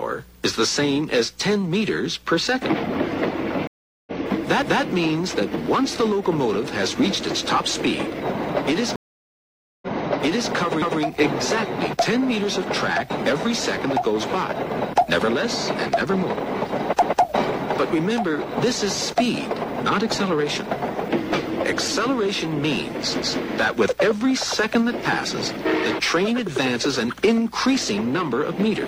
hour is the same as 10 meters per second. That means that once the locomotive has reached its top speed, it is covering exactly 10 meters of track every second that goes by, never less and never more. But remember, this is speed, not acceleration. Acceleration means that with every second that passes, the train advances an increasing number of meters